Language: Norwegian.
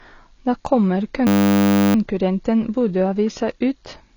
Da kommer konkurrenten Bodøavisa ut.